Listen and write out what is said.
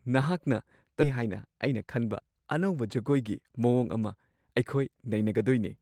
ꯅꯍꯥꯛꯅ ꯍꯥꯏꯅ ꯑꯩꯅ ꯈꯟꯕ ꯑꯅꯧꯕ ꯖꯒꯣꯏꯒꯤ ꯃꯑꯣꯡ ꯑꯃ ꯑꯩꯈꯣꯏ ꯅꯩꯅꯒꯗꯣꯢꯅꯦ꯫